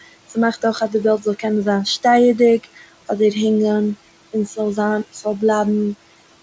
ס'מאכט אויך אז די בילד זאל קענען זיין שטייעדיג אדער הענגן, און ס'זאל זיין- ס'זאל בלייבן-